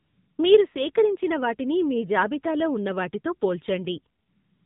మీరు సేకరించిన వాటిని మీ జాబితాలో ఉన్న వాటితో పోల్చండి.